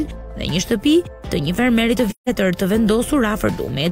dhe një shtëpi të një fermeri të vjetër të vendosur afer dumit.